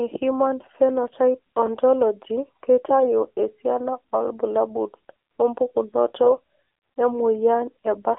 Human Phenotype Ontology keitayu esiana obulabul wompukunot emoyian e